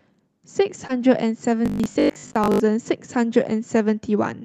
six hundred and seventy six thousand six hundred and seventy one